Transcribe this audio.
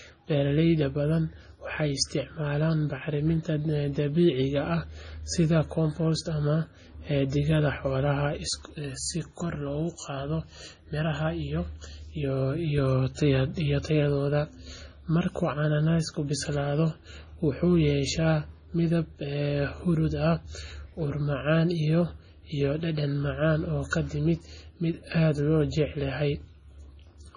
si kor logu qadho mirahooda iyo tayaadoda,